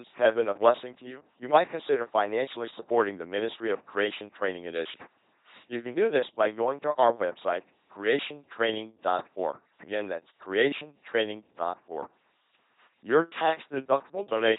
had been a blessing to you, you might consider financially supporting the Ministry of Creation Training Initiative. You can do this by going to our website, creationtraining.org. Again, that's creationtraining.org. Your tax deductible donation